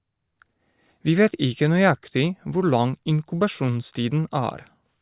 Vi vet ikke nøyaktig hvor lang inkubasjonstiden er.